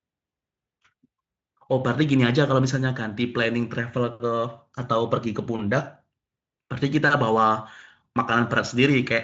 Oh, berarti gini aja kalau misalnya ganti planning travel ke atau pergi ke Pundak, berarti kita bawa makanan berat sendiri kayak